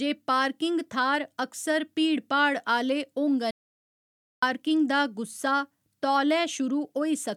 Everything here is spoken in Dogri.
जे पार्किंग थाह्‌र अक्सर भीड़भाड़ आह्‌ले होङन पार्किंग दा गुस्सा तौलै शुरू होई